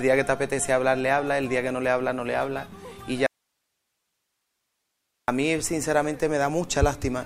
día que te apetece hablar, le habla, el día que no le habla, no le habla y ya a mí sinceramente me da mucha lástima